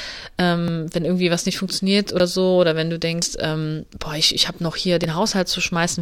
ähm, wenn irgendwie was nicht funktioniert oder so, oder wenn du denkst, ähm, boah, ich, ich habe noch hier den Haushalt zu schmeißen,